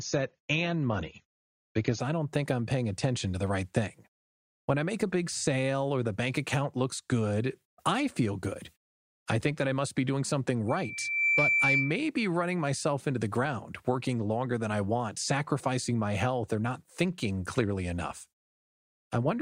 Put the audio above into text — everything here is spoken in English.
and money because I don't think I'm paying attention to the right thing. When I make a big sale or the bank account looks good, I feel good. I think that I must be doing something right, but I may be running myself into the ground, working longer than I want, sacrificing my health, or not thinking clearly enough. I wonder